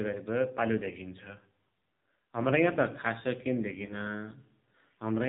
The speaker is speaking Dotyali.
गरिवटि पाल्या धेकिन्छ । हमरा यात खास्सै केन धेकिना, हमरा